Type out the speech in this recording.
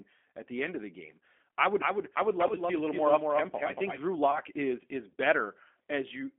at the end of the game. I would I would love to see a little more up tempo. I think Drew Lock is is better as you